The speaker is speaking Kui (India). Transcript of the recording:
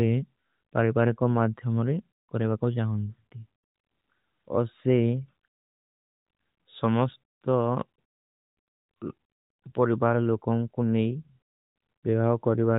ପରିପାରେ କୋ ମାଧ୍ଯମରେ କରେବା କୋ ଚାହନତୀ। ଅସେ ସମସ୍ତ ପରିପାର ଲୋକୋଂ କୋ। ନହୀଂ ଵିଭାଵ କରେବାରେ